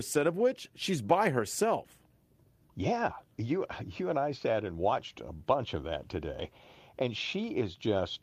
of which, she's by herself. Yeah, you you and I sat and watched a bunch of that today. And she is just